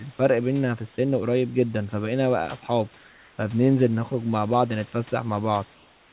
الفرق بيننا في السن قريب جدا فبقينا بقى اصحاب فبننزل نخرج مع بعض نتفسح مع بعض